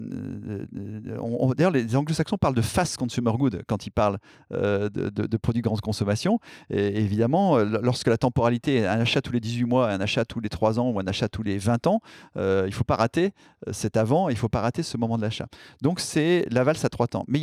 les anglo-saxons parlent de fast consumer good quand ils parlent de, produits de, grande consommation. Et évidemment, lorsque la temporalité est un achat tous les 18 mois, un achat tous les 3 ans ou un achat tous les 20 ans, il ne faut pas rater cet avant, il faut faut pas rater ce moment de l'achat. Donc c'est la valse à trois temps. Mais il